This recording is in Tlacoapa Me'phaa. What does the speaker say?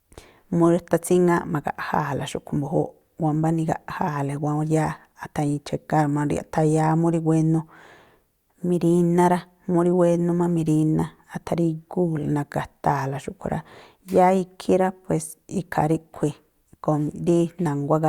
Mu rí athatsíŋááꞌ ma̱gaꞌjáa̱la xúꞌkhui̱ mbu̱júúꞌ, wámbá nigaꞌjáa̱la athañi̱i chekár mu riꞌ, athayáá mú rí buénú, miríná rá, mú rí buénú má miríná, atharígúu̱ na̱ka̱taa̱la xúꞌkhui̱ rá. Yáá ikhí rá pues ikhaa ríꞌkhui̱ rí na̱nguá